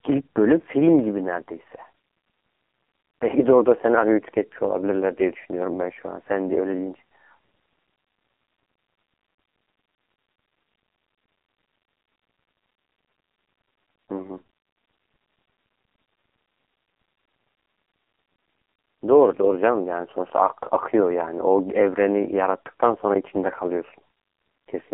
ilk bölüm film gibi neredeyse. Belki de orada senaryoyu tüketmiş olabilirler diye düşünüyorum ben şu an. Sen de öyle deyince. Hı hı. Doğru doğru canım yani sonuçta ak- akıyor yani. O evreni yarattıktan sonra içinde kalıyorsun.